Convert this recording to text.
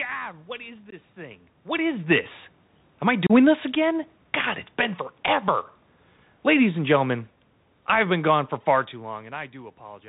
God, what is this thing? What is this? Am I doing this again? God, it's been forever. Ladies and gentlemen, I've been gone for far too long and I do apologize.